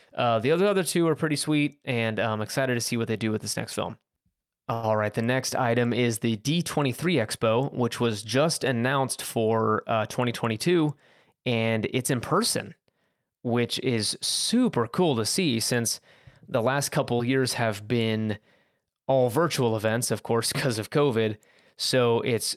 uh, the other other two are pretty sweet, and I'm um, excited to see what they do with this next film. All right, the next item is the D23 Expo, which was just announced for uh, 2022, and it's in person, which is super cool to see since the last couple years have been all virtual events, of course, because of COVID. So it's